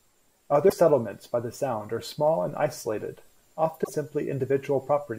Other settlements by the sound are small and isolated-often simply individual properties.